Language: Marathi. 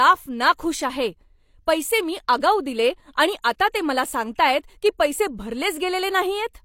साफ नाखूष आहे. पैसे मी आगाऊ दिले आणि आता ते मला सांगतायत की पैसे भरलेच गेलेले नाहीयेत!